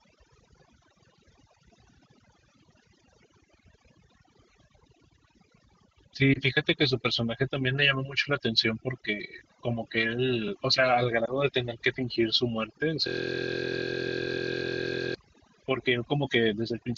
Sí, fíjate que su personaje también me llamó mucho la atención porque como que él, o sea, al grado de tener que fingir su muerte, se porque él como que desde el